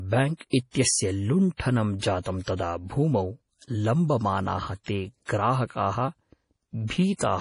bank इत्यस्य लुण्ठनं जातं तदा भूमौ लम्बमानाः ते ग्राहकाः भीताः